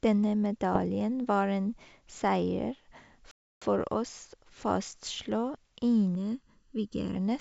Denne medaljen var en seier for oss , fastslo Ine Wigernæs.